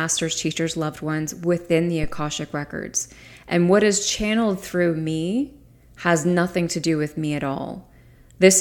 master's teacher's loved ones within the Akashic records. And what is channeled through me has nothing to do with me at all. This